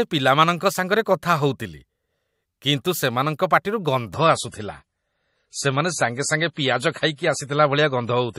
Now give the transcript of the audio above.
ପିଲାମାନଙ୍କ ସାଙ୍ଗରେ କଥା ହଉଥିଲି, କିନ୍ତୁ ସେମାନଙ୍କ ପାଟିରୁ ଗନ୍ଧ ଆସୁଥିଲା । ସେମାନେ ସାଙ୍ଗେ ସାଙ୍ଗେ ପିଆଜ ଖାଇକି ଆସିଥିଲା ଭଳିଆ ଗନ୍ଧ ହଉଥିଲା